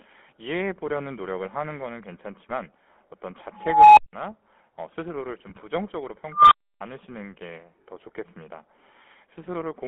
이해해 보려는 노력을 하는 거는 괜찮지만 어떤 자책을 하거나 어, 스스로를 좀 부정적으로 평가하지 않으시는 게 더 좋겠습니다. 스스로를